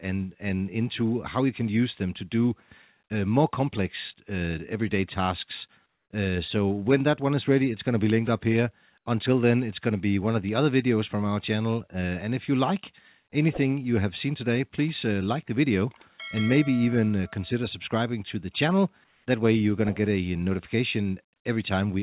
and, and into how you can use them to do uh, more complex uh, everyday tasks. Uh, so when that one is ready, it's going to be linked up here. Until then, it's going to be one of the other videos from our channel. Uh, and if you like anything you have seen today, please uh, like the video and maybe even uh, consider subscribing to the channel. That way you're going to get a notification every time we